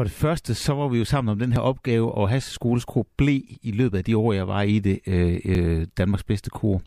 det første, så var vi jo sammen om den her opgave, og Hasse Skoleskor blev i løbet af de år, jeg var i det, øh, øh, Danmarks bedste kor.